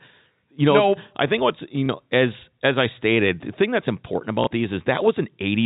You know, nope. I think what's you know as as I stated, the thing that's important about these is that was an eighty